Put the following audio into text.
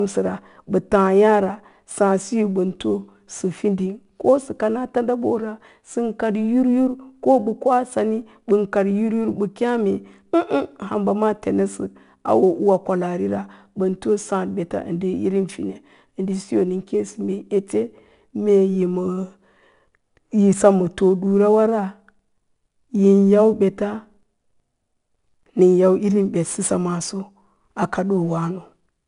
semsəra bə tááyára sáád siso ɓən too sə fiding, ko sə kana tandaɓora sən kad yur yur ko ɓa koa sani ɓən kar yinyur ɓə kéé bə me hamba ma ten asa auwo w`wá naa kwalaarira, ɓən too ndə ɓets əndə siyo nə kéésə mee ete mee yi ma-yi semma toɗurawara yin yau ɓets, nən yau irin ɓetsəsa maaso a kaɗowáno